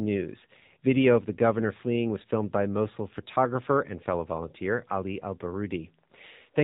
News. Video of the governor fleeing was filmed by Mosul photographer and fellow volunteer Ali Al Barudi.